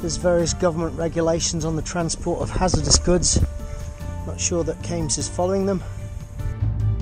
There's various government regulations on the transport of hazardous goods. Not sure that Kames is following them.